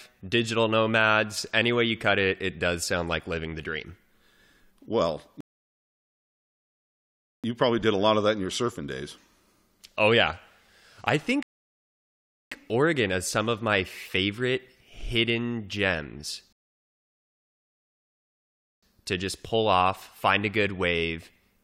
digital nomads. Any way you cut it, it does sound like living the dream. Well, you probably did a lot of that in your surfing days. Oh, yeah. I think Oregon has some of my favorite hidden gems to just pull off, find a good wave,